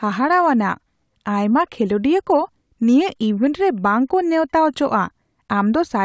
ᱦᱟᱦᱟᱲᱟᱣᱟᱱ ! ᱟᱭᱢᱟ ᱠᱷᱮᱞᱳᱰᱤᱭᱟᱹ ᱠᱚ ᱱᱤᱭᱟᱹ ᱤᱵᱷᱮᱱᱴ ᱨᱮ ᱵᱟᱝ ᱠᱚ ᱱᱮᱣᱛᱟ ᱚᱪᱚᱜᱼᱟ ᱾ ᱟᱢ ᱫᱚ